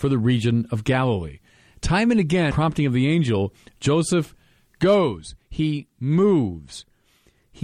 for the region of Galilee. Time and again, prompting of the angel, Joseph goes. He moves. He